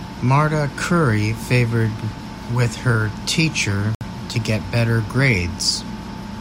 Marta curry favored with her teacher to get better grades.